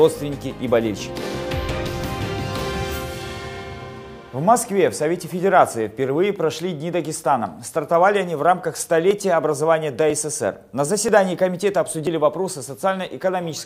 родственники и болельщики. В Москве в Совете Федерации впервые прошли Дни Дагестана. Стартовали они в рамках столетия образования ДССР. На заседании комитета обсудили вопросы социально-экономического